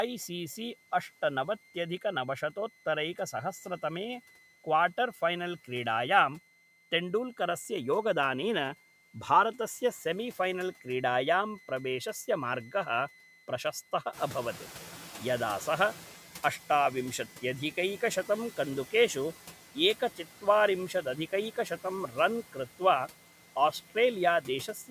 I C C अष्टनवत्यधिकनवशतोत्तरैकसहस्रतमे quarter final क्रीडायां, तेण्डूल्करस्य योगदानेन भारतस्य सेमीफैनल्क्रीडायां प्रवेशस्य मार्गः प्रशस्तः अभवत्, यदा सः अष्टाविंशत्यधिकैकशतं कन्दुकेषु एकचत्वारिंशदधिकैकशतं रन् कृत्वा, आस्ट्रेलियादेशस्य